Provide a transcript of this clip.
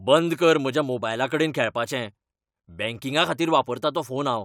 बंद कर म्हज्या मोबायलाकडेन खेळपाचें! बँकिंगाखातीर वापरतां तो फोन हांव.